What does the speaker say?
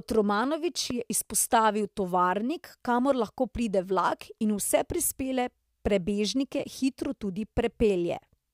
Kotromanović je izpostavil Tovarnik, kamor lahko pride vlak in vse prispele prebežnike hitro tudi prepelje.